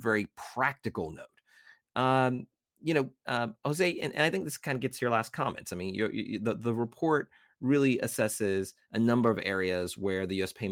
very practical note. Um, you know, uh, Jose, and, and, I think this kind of gets to your last comments. I mean, you, you, the the report really assesses a number of areas where the U.S. payment